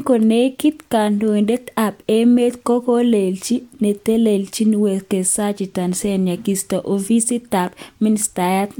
konekit, Kondoidet ab emet kokolenchi eletelelchin Uwekezaji Tanzania kisto ofisit tab ministayat